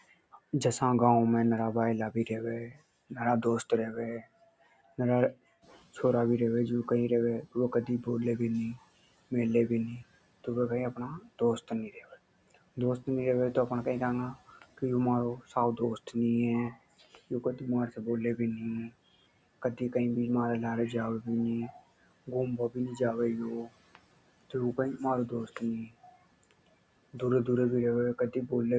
जसा गांव में नरा भायला भी रेवे। नरा दोस्त रेवे, नरा छोरा भी रेवे जो कदी कई बोले भी नी। तो वे अपना दोस्त नी रेवे। दोस्त नी रेवे तो अपण कई केंगा के यो म्हारो साव दोस्त नी है। यो कदी मेसे बोले भी नी। म्हारे लार जावे भी नी। तो ऊ म्हारो दोस्त नी है। दूरे दूरे भी रेवे। महार से बोले